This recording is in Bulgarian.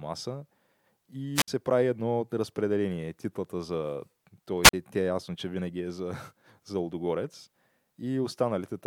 маса и се прави едно разпределение. Титлата за... той, е, тя е ясно, че винаги е за, за Лудогорец. И останалите